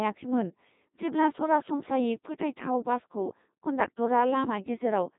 हायाखैमोन जेब्ला सरसनस्रायै फोथायथाव बासखौ कन्डाकट'रा लामा गेजेराव